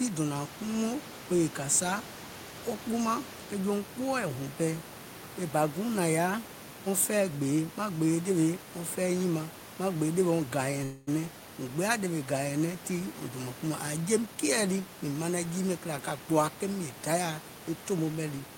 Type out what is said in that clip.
tii dònȧùŋ kpuumò wèè kȧìsa wo kpuumàŋ ke jouŋ kpooɛ̀ wuŋ pɛɛ, e bȧ guùŋ nȧŋ yaȧ wɔŋ fɛi gbèe, maŋ gbèè ɗèwè wɔŋ fɛi nyìmaŋ, maŋ gbèè ɗèwè wɔŋ gȧ nyɛnɛŋ, mùŋ gbeȧ ɗèwè wɔŋ gà nyɛ̀nɛŋ tii è dòùm nȧŋ kpuumò ȧȧ jeim keìɛ lii mìŋ manaŋ jii miɛ̀ŋ kìlà ka gbòȧ ke mìè Dayȧa, e tòmo mɛ̀ lii